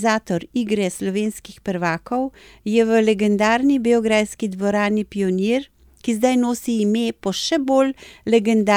organizator igre slovenskih prvakov je v legendarni beograjski dvorani Pionir, ki zdaj nosi ime po še bolj